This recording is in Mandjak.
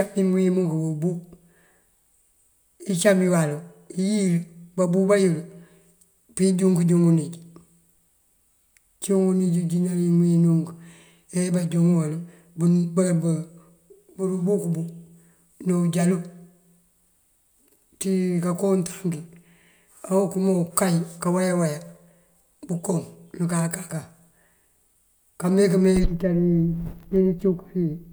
iyí mënwín unk bëmbu incam iwalu iyíl babuba iyël pí pënjúŋ kënjúŋ unij. Ciwun unij ujínal uwí muwínuk ebajúŋ wël <> bubunkëbu doojalu ţí kanko untaki okëma okay kawaya waya. Bënkoŋ nënkakan kamingan incuk yun